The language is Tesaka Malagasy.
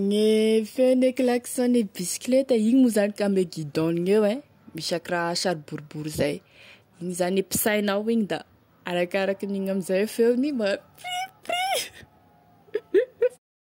Gne feone klaxonne bisikileta igny moa zany da ame guidon any eo da misy akoraha sary boribory izay da igny zany e pisainao igny da arakarakan'igny amin'izay e feony magnano.